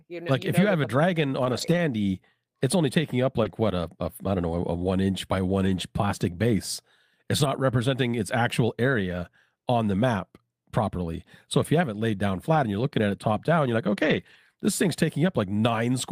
You know, like you if know you have a dragon on a standee, it's only taking up like what a a I don't know a one inch by one inch plastic base. It's not representing its actual area on the map properly. So if you have it laid down flat and you're looking at it top down, you're like, okay, this thing's taking up like nine